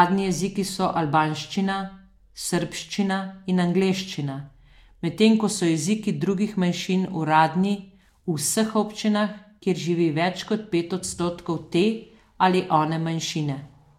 Uradni jeziki so albanščina, srbščina in angleščina, medtem ko so jeziki drugih manjšin uradni v vseh občinah, kjer živi več kot pet odstotkov te ali one manjšine.